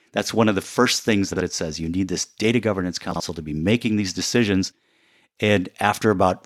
that's one of the first things that it says. You need this data governance council to be making these decisions. And after about